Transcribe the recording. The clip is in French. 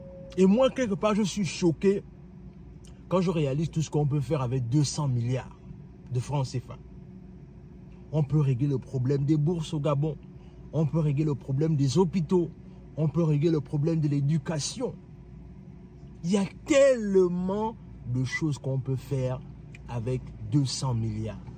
Et moi, quelque part, je suis choqué quand je réalise tout ce qu'on peut faire avec 200 milliards de francs CFA. On peut régler le problème des bourses au Gabon. On peut régler le problème des hôpitaux. On peut régler le problème de l'éducation. Il y a tellement de choses qu'on peut faire avec 200 milliards.